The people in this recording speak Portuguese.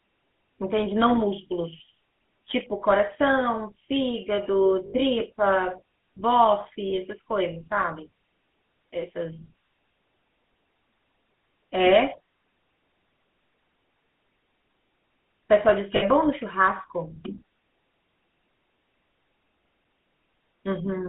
entende? Não músculos. Tipo coração, fígado, tripa, bofe, essas coisas, sabe? Essas. É. O pessoal diz que é bom no churrasco. Uhum.